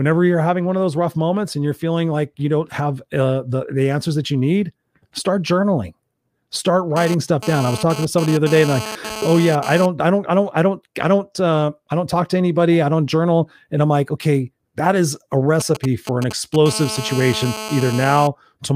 whenever you're having one of those rough moments and you're feeling like you don't have uh, the, the answers that you need start journaling start writing stuff down. I was talking to somebody the other day and like, oh yeah, I don't, I don't, I don't, I don't, I don't, uh, I don't talk to anybody. I don't journal. And I'm like, okay, that is a recipe for an explosive situation, either now,